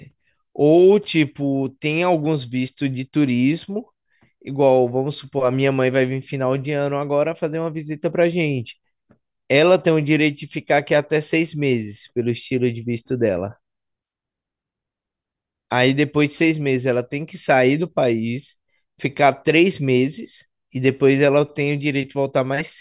Ou, tipo, tem alguns vistos de turismo Igual, vamos supor, a minha mãe vai vir final de ano agora fazer uma visita pra gente. Ela tem o direito de ficar aqui até seis meses, pelo estilo de visto dela. Aí depois de seis meses ela tem que sair do país, ficar três meses, e depois ela tem o direito de voltar mais